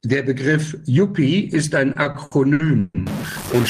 Der Begriff Yuppie ist ein Akronym und steht für das